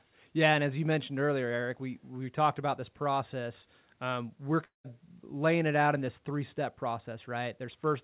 Yeah. And as you mentioned earlier, Eric, we, we talked about this process. Um, we're of laying it out in this three step process, right? There's first,